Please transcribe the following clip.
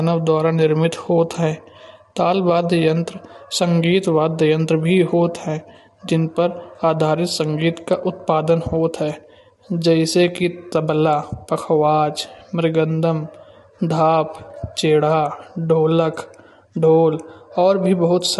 द्वारा निर्मित होत है। ताल वाद्य यंत्र संगीत वाद्य यंत्र भी होत है। जिन पर आधारित संगीत का उत्पादन होत है जैसे कि तबला पखावज, मृगंदम, छेड़ा, ढोलक, ढोल और भी बहुत